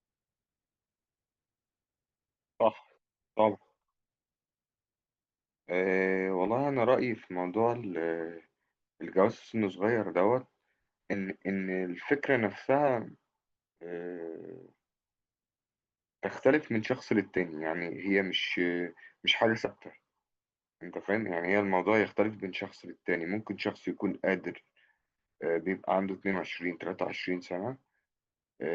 صح طبعا أه والله انا رايي في موضوع ال- الجواز في سن صغير دوت ان ان الفكره نفسها أه تختلف من شخص للتاني يعني هي مش مش حاجه ثابته انت فاهم يعني هي الموضوع يختلف من شخص للتاني ممكن شخص يكون قادر أه بيبقى عنده 22 23 سنه